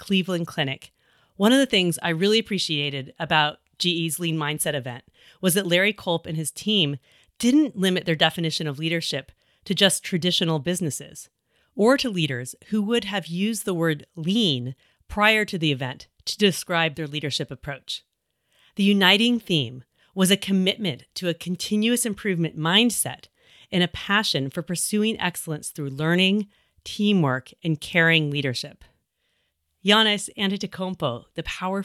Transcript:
Cleveland Clinic, one of the things I really appreciated about GE's Lean Mindset event was that Larry Culp and his team didn't limit their definition of leadership to just traditional businesses or to leaders who would have used the word lean prior to the event to describe their leadership approach. The uniting theme was a commitment to a continuous improvement mindset and a passion for pursuing excellence through learning, teamwork, and caring leadership. Giannis Antetokounmpo, the power